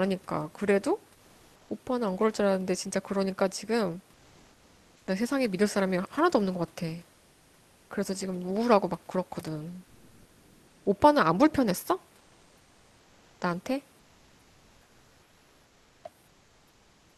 많으니까. 그래도 오빠는 안 그럴 줄 알았는데 진짜 그러니까 지금 나 세상에 믿을 사람이 하나도 없는 것 같아. 그래서 지금 우울하고 막 그렇거든. 오빠는 안 불편했어? 나한테?